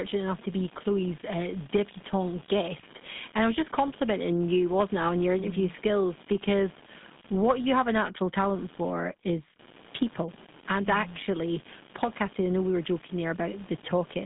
fortunate enough to be Chloe's uh, debutante guest. And I was just complimenting you, wasn't I, on your interview mm-hmm. skills, because what you have a natural talent for is people and mm. actually, podcasting, I know we were joking there about the talking,